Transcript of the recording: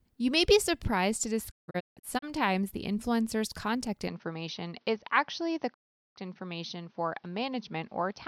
You may be surprised to discover that sometimes the influencer's contact information is actually the information for a management or